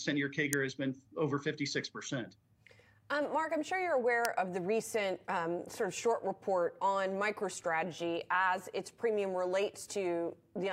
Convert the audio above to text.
10 year CAGR has been over 56%. Um, Mark, I'm sure you're aware of the recent um, sort of short report on MicroStrategy as its premium relates to the